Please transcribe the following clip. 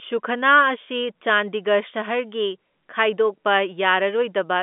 ꯁꯨꯈꯅꯥ ꯑꯁꯤ ꯆꯥꯟꯗꯤꯒꯔ ꯁꯍꯔꯒꯤ ꯈꯥꯏꯗꯣꯛꯄ ꯌꯥꯔꯔꯣꯏꯗꯕ